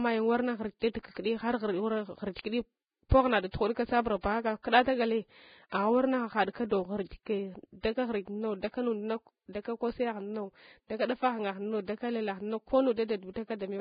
lamayung warna ghnurgi daduka kudi harghug ghugik uddi boghna datughuduka tsabar baghaka kudatagali agha warna hahad kadoghunge daka ghurgen duna dakanunu nauno daka kose yagh nduno daka dafa ghungah dunno daka alelaghnau nno konnu ɗaɗadutaka naamewagh